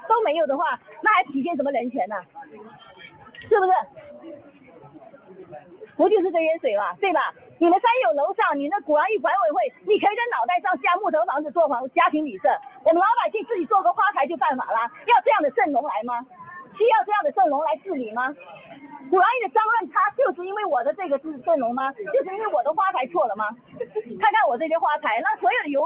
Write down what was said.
都没有的话，那还体现什么人权呢？是不是？不就是这些水吗？对吧？你们三有楼上，你那古洋峪管委会，你可以在脑袋上加木头房子做房家庭旅社。我们老百姓自己做个花台就犯法了，要这样的阵容来吗？需要这样的阵容来治理吗？古玩业的脏乱差就是因为我的这个是阵容吗？就是因为我的花牌错了吗？看看我这些花牌，让所有的游